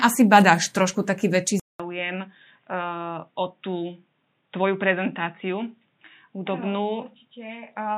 asi badáš trošku taký väčší záujem uh, o tú tvoju prezentáciu údobnú. Uh, určite.